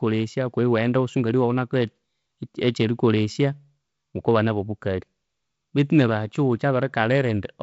ekyerikolesya kwihi iwaghenda iwasungali waghu inakuha ekyerikolesya ngokwabana abobukali, betu neryo aha kyihugho kyabirikalira indi